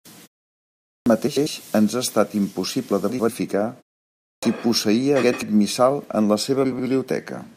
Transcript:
Tanmateix, ens ha estat impossible de verificar si posseïa aquest missal en la seva biblioteca.